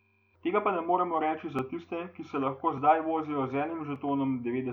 Tega pa ne moremo reči za tiste, ki se lahko zdaj vozijo z enim žetonom devetdeset